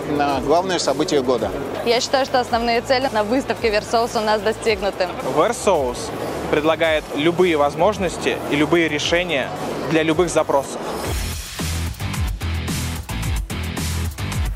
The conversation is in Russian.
а, главное событие года. Я считаю, что основные цели на выставке Версоус у нас достигнуты. Версоус предлагает любые возможности и любые решения для любых запросов.